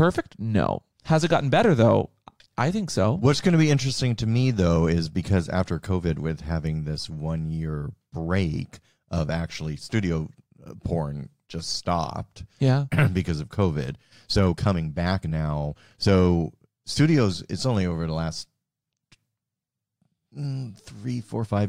perfect? No. Has it gotten better though? I think so. What's going to be interesting to me though is because after COVID, with having this one year break of actually studio uh, porn just stopped. Yeah. because of COVID. So coming back now, so studios, it's only over the last mm, three, four, five